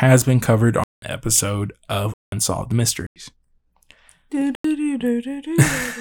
has been covered on episode of Unsolved Mysteries.